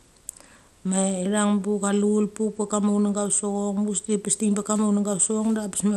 ma ithang buk a luchul puk pe kama chunangga a vesachon. Muchaves de chi pesden pa kama chunga a ve sachon da bes